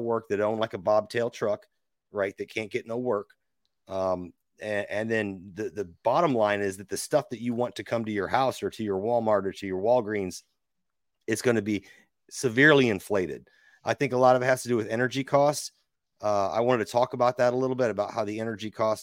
work that own like a bobtail truck right? that can't get no work. Um, and, and, then the, the bottom line is that the stuff that you want to come to your house or to your Walmart or to your Walgreens, it's going to be severely inflated. I think a lot of it has to do with energy costs. Uh, I wanted to talk about that a little bit about how the energy cost